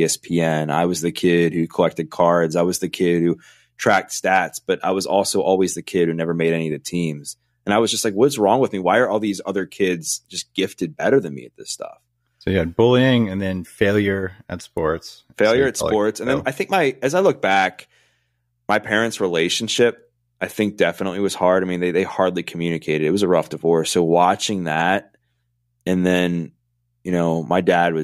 ESPN. I was the kid who collected cards. I was the kid who tracked stats, but I was also always the kid who never made any of the teams. And I was just like, what's wrong with me? Why are all these other kids just gifted better than me at this stuff? So you had bullying and then failure at sports. Failure so at sports. Like, and then I think my, as I look back, my parents' relationship, I think definitely was hard. I mean, they, they hardly communicated. It was a rough divorce. So watching that and then you know, my dad